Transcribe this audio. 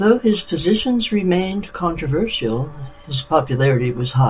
his positions remained controversial, his popularity was